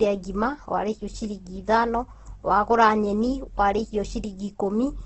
ngima, warĩhio ciringi ithano, wagũra nyeni, warĩhio ciringi ikũmi,